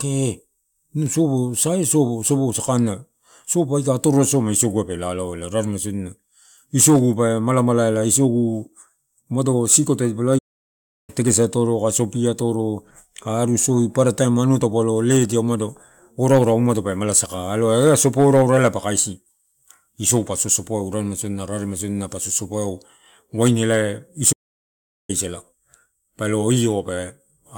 kee ina saia sopo saia soposakanna sopo aka atorola soma isoguai pe lalauela raremaisodina. Isogu pe isogu umado tadipalo tegese atoro, kai sobi atoro kai aru sosobi paparataim anua taupa lo ledia ora ora umado pe mala saka alola eh. Ia sopo ora ora pa kaisi isou pa sosopoaeu raremaisodina, raremaisodina a sosopoaaeu wain ela isou magemageaisala pe ioua